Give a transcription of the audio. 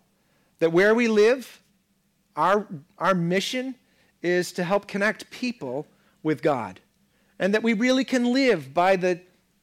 That where we live, our, our mission is to help connect people with God. And that we really can live by the,